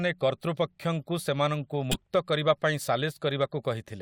କର୍ତ୍ତୃପକ୍ଷଙ୍କୁ ସେମାନଙ୍କୁ ମୁକ୍ତ କରିବା ପାଇଁ ସାଲିସ୍ କରିବାକୁ କହିଥିଲେ